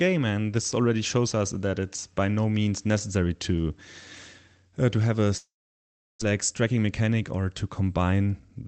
game, and this already shows us that it's by no means necessary to uh, to have a complex tracking mechanic or to combine